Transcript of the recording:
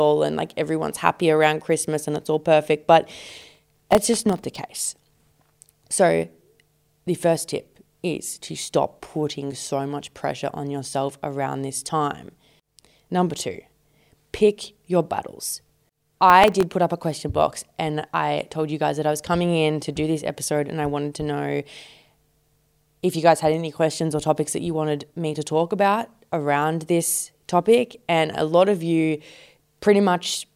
all and like everyone's happy around Christmas and it's all perfect but it's just not the case. So the first tip is to stop putting so much pressure on yourself around this time. Number 2, pick your battles I did put up a question box and I told you guys that I was coming in to do this episode and I wanted to know if you guys had any questions or topics that you wanted me to talk about around this topic. And a lot of you pretty much